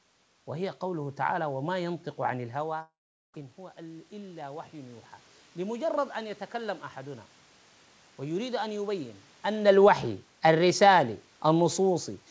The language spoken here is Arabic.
وهي قوله تعالى وما ينطق عن الهوى إن هو إلا وحي يوحى لمجرد أن يتكلم أحدنا ويريد أن يبين أن الوحي الرسالي النصوصي